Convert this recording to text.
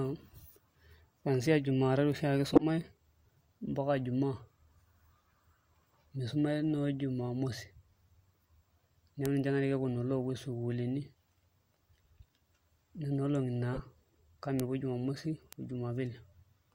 kuanzia juma tatu oshiake isumai mpaka jumaa misumai noo juma mosi neeku ninche naai irkekuno oopuoi sukuulini kake mepuoi juma mosi o juma pili.